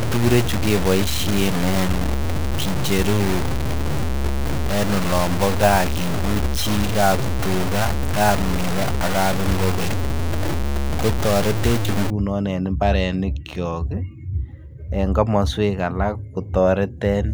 keturechu keboishen en kicheru en olombo gaa kibuchii kaptuga kapnego ak kabingogen kotoretej ngunon en imbarenikyok en komoswek alak kotoret en